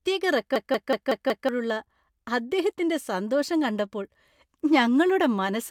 പ്രത്യേക റെക്കമെൻ്റേഷൻ കൊടുത്തപ്പോഴുള്ള അദ്ദേഹത്തിൻ്റെ സന്തോഷം കണ്ടപ്പോൾ ഞങ്ങളുടെ മനസ്സ്